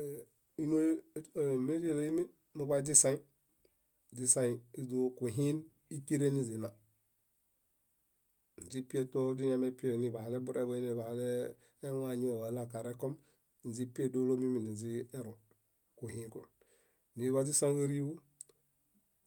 ínohe miźiɭiimi muḃaiźisai, źiszi źóġuhin íkeren niźina niźipie toźiñamepie iinibahalrburebom iinibahalewaŋ wala karekom, niźipie dṗlomomi niźirũ, moḃaźisaġiriḃu